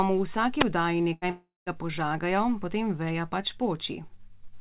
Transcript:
vam v vsaki oddaji nekaj požagajo, potem veja pač poči.